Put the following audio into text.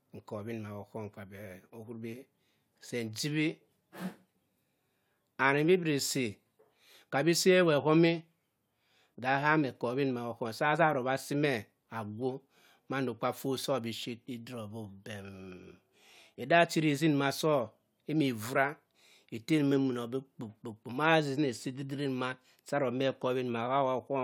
nkobi nna ka akmom kwa abhe-e okhuribi se njibi ph- and imi ibiri isi kabi sa ewu ehom daa'aham ekobi nduma kor okhum sa aza aroba asi m-e agwoh mando kwa phott so biphir idiro bi bem, edem nda cha irra izi nnuma so imi ivara, etem nduma emunor bi kpoom kpuk kpuk mada asisini esi didiri nduma cha arup me ekobi nduma ka ker ka okhom